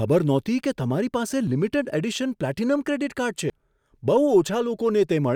ખબર નહોતી કે તમારી પાસે limited edition platinum credit card છે. બહુ ઓછા લોકોને તે મળે